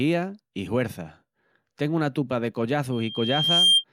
nergía i huerça. Tengu una tupa de collaçus i collaçás